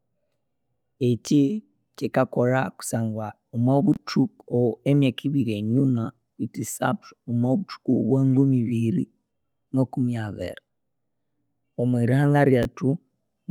Ekyi kyikakolha kusangwa omwabuthuko emyaka ibiri enyuma yithisathu mwabuthuku bwa ngumibiri makumi abiri omwarihanga ryethu